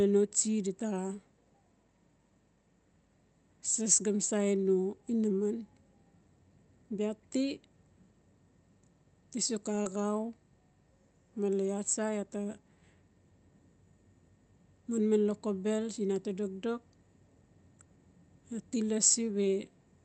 no tsi di ta xa sas gamsia no inaman. Bia ti-ti suk a axau male iaa tsa iaa ta manman lokobel siin iaa ta dokdok iaa ti lasi we